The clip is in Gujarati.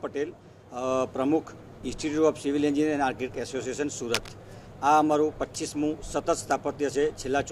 પટેલ પ્રમુખ institute of civil engineer and architect association Surat આ અમારું પચીસમું સતત સ્થાપત્ય છે છેલ્લા